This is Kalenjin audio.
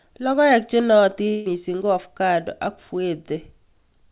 Logoek che naootin mising'ko hass ak fuerte